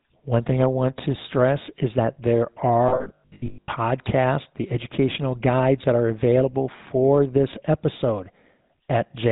one thing I want to stress is that there are the podcast, the educational guides that are available for this episode at